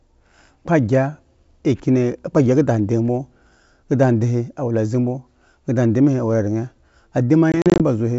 keda bmo keda he awo lale bmo ya kpo kya keda mi he awo reren a da ma nyen ba za he